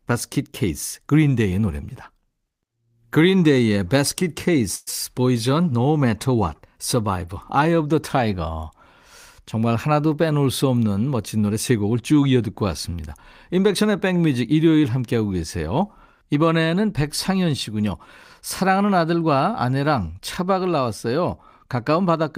Basket Case, Green d a y 의 노래입니다. Green d a y 의 Basket Case, b o 보이존 No Matter What, Survivor, Eye of the Tiger 정말 하나도 빼놓을 수 없는 멋진 노래 세 곡을 쭉 이어듣고 왔습니다. 인백션의 백뮤직 일요일 함께하고 계세요. 이번에는 백상현 씨군요. 사랑하는 아들과 아내랑 차박을 나왔어요. 가까운 바닷가에